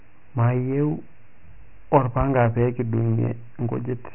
Maiyo olpanga pee kidungie nkujit.